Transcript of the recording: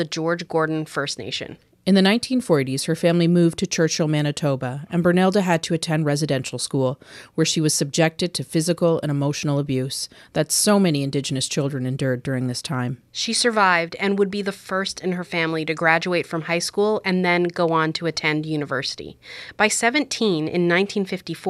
the George Gordon First Nation. In the 1940s, her family moved to Churchill, Manitoba, and Bernelda had to attend residential school, where she was subjected to physical and emotional abuse that so many Indigenous children endured during this time. She survived and would be the first in her family to graduate from high school and then go on to attend university. By 17, in 1954,